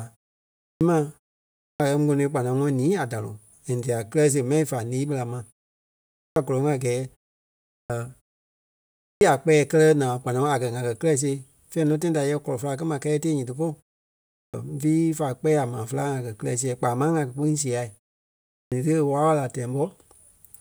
ma ŋa a gɛɛ kponoi kpanaŋɔɔ nii a daloŋ and tela kírɛ siɣe mɛni fá ńii ɓéla ma. tela gɔlɔŋ a gɛɛ a kpɛɛ kɛlɛ naa kpanaŋɔɔ a kɛ̀ ŋá kɛ́ kirɛ siɣe fɛ̂ɛ nɔ tãi da yɛ kɔlɔ-fela kɛ ma kɛɛ e tee nyiti polu ḿvii fá kpɛɛ a maa féla ŋá kɛ kírɛ siɣe kpaa máŋ ŋá kɛ́ kpîŋ sia. mɛni ti e wála-wala tɛɛ ḿbɔ